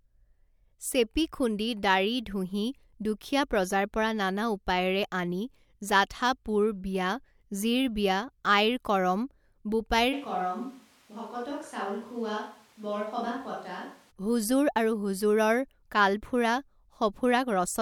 চেপি খুন্দি দাঁড়িঢুঁহি দুখীয়া প্ৰজাৰ পৰা নানা উপায়েৰে আনি যাথা পোৰ বিয়া, জীৰ বিয়া, আইৰ কৰম, বোপাইৰ কৰম, ভকতক চাউল খুউৱা, বৰ সবাহ পতা, হুজুৰ আৰু হুজুৰৰ কালফুৰা সফুৰাক ৰচদ